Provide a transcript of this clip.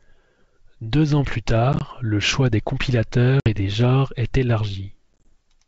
Deux ans plus tard, le choix des compilateurs et des genres est élargi.